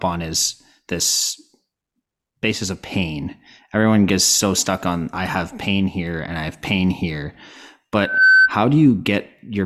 on is this basis of pain. Everyone gets so stuck on, I have pain here and I have pain here. But how do you get your